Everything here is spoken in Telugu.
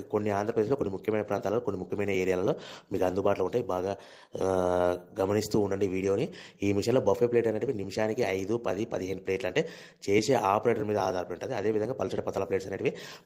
కొన్ని ఆంధ్రప్రదేశ్లో కొన్ని ముఖ్యమైన ప్రాంతాల్లో కొన్ని ముఖ్యమైన ఏరియాలలో మీకు అందుబాటులో ఉంటాయి బాగా గమనిస్తూ ఉండండి వీడియోని ఈ మిషన్లో బఫే ప్లేట్ అనేటివి నిమిషానికి ఐదు పది పదిహేను ప్లేట్లు అంటే చేసే ఆపరేటర్ మీద ఆధారపడి ఉంటుంది అదేవిధంగా పలచటి పతల ప్లేట్స్ అనేటివి